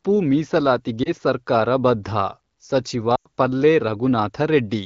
ಮೀಸಲಾತಿಗೆ ಸರ್ಕಾರ ಬದ್ಧ: ಸಚಿವ ಪಲ್ಲೆ ರಘುನಾಥ ರೆಡ್ಡಿ.